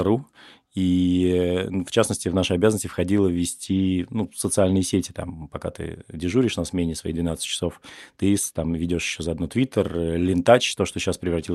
и, э, в частности, в наши обязанности входило вести ну, социальные сети. Там, пока ты дежуришь на смене свои 12 часов, ты там ведешь еще заодно Твиттер, Лентач, то, что сейчас превратилось